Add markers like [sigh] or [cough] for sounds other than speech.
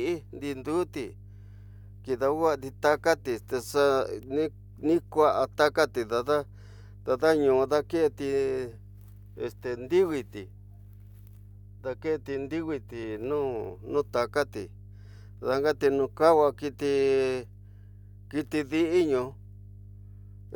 nindi ti kida wati takati te xa ni kara takati te dada, dada ñu daketi [hesitation] ndiwiti, daketi ñadi ñu mu takati danga te ñu kawa kiti ñu